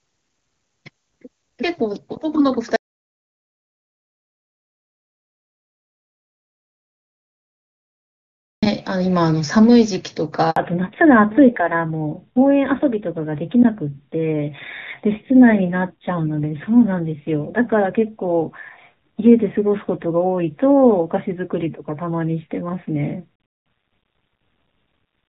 結構男の子二ね、あの今あの寒い時期とか、あと夏が暑いからもう公園遊びとかができなくって、で、室内になっちゃうので、そうなんですよ。だから結構家で過ごすことが多いと、お菓子作りとかたまにしてますね。